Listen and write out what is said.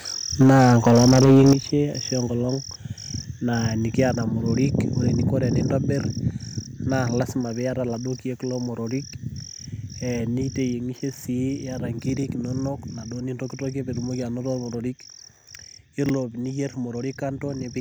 naa enkolong nateyieng'ishie ashuu enkolong nikiata imotorik ore e eninko tenintabir naa lazima peiyata iladuoo kiek loomotorik niteyieng'ishe sii niaga inkirik inonok inaduo nintokitokie peitumoki anoto imotorik iyiolo niyier imotorik kando nipik